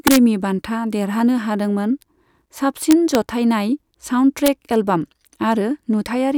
Grammy बान्था देरहानो हादोंमोन, साबसिन जथायनाय साउन्डट्रेक एल्बाम आरो नुथायारि